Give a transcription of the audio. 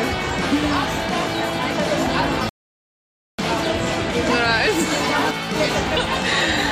Нравится?